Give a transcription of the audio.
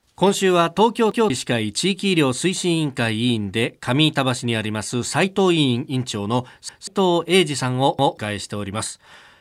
今週は東京都医師会地域医療推進委員会委員で上板橋にあります斉藤委員委員長の斉藤英二さんをお迎えしております